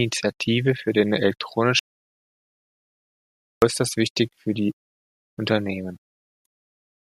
Initiative für den elektronischen äußerst wichtig für die Unternehmen.